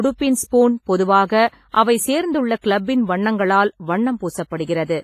துடுப்பின் ஸ்பூன் பொதுவாக அவை சேர்ந்துள்ள கிளப்பின் வண்ணங்களால் வண்ணம் பூசப்படுகிறது.